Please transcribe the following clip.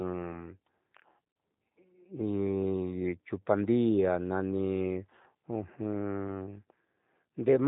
chupandíaa nani ndee